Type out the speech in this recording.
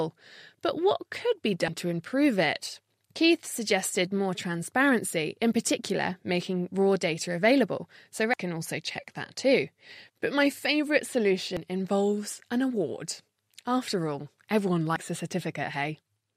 but what could be done to improve it? Keith suggested more transparency, in particular, making raw data available, so can also check that too. But my favourite solution involves an award. After all, everyone likes a certificate, hey?